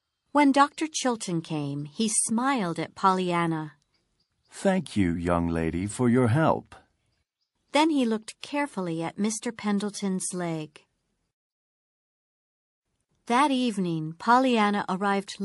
When Dr. Chilton came, he smiled at Pollyanna. Thank you, young lady, for your help. Then he looked carefully at Mr. Pendleton's leg. That evening, Pollyanna arrived